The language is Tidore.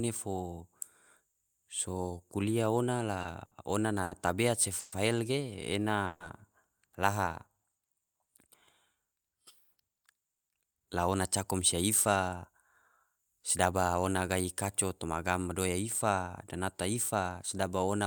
fo so kuliah ona la ona na tabeat se fael ge ena laha, ona cako mansia ifa, sedaba ona gahi kaco toma gam madoya ifa, danata ifa, sedaba ona